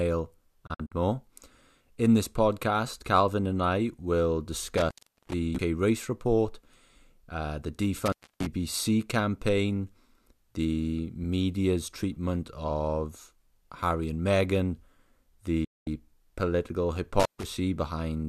Mail, and more. In this podcast, Calvin and I will discuss the UK race report, uh, the Defund BBC campaign, the media's treatment of Harry and Meghan, the political hypocrisy behind